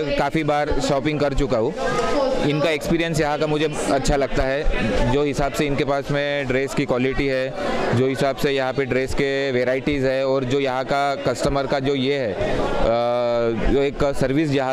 काफ़ी बार शॉपिंग कर चुका हूँ इनका एक्सपीरियंस यहाँ का मुझे अच्छा लगता है जो हिसाब से इनके पास में ड्रेस की क्वालिटी है जो हिसाब से यहाँ पे ड्रेस के वेराइटीज़ है और जो यहाँ का कस्टमर का जो ये है जो एक सर्विस जहाँ